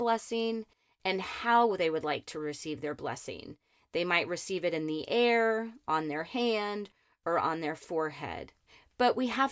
blessing and how they would like to receive their blessing. They might receive it in the air, on their hand, or on their forehead. But we have